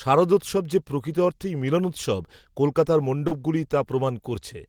শারদোত্সব যে প্রকৃত অর্থেই মিলনোত্সব, কলকাতার মণ্ডপগুলিই. তা প্রমাণ করছে